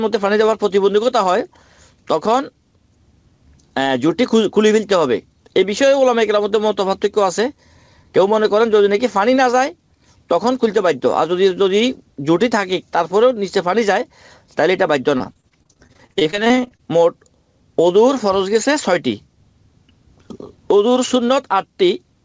মধ্যে ফানি দেওয়ার প্রতিবন্ধকতা হয় তখন জুটি খুলে ফেলতে হবে এই বিষয়ে এগুলোর মধ্যে মত পার্থক্য আছে কেউ মনে করেন যদি নাকি ফানি না যায় তখন খুলতে বাধ্য আর যদি যদি জুটি থাকে তারপরেও নিচে ফানি যায় তাহলে এটা বাধ্য না এখানে মোট অদূর ফরজ গেছে ছয়টি অজুর সুন্নত আটটি